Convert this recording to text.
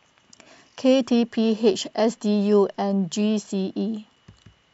K T P H S D U and G C E